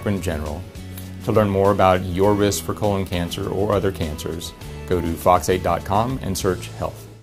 Akron General. To learn more about your risk for colon cancer or other cancers, go to fox8.com and search health.